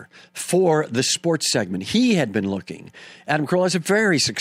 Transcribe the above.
for the sports segment. He had been looking. Adam Carolla has a very